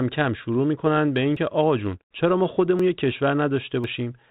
کم شروع میکنند به اینکه آقا جون چرا ما خودمون یک کشور نداشته باشیم